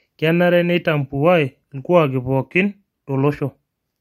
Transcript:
Kenare neitambuai lkuaki pookin tolosho